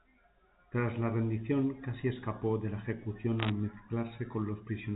Tras la rendición, casi escapó de la ejecución al mezclarse con los prisioneros.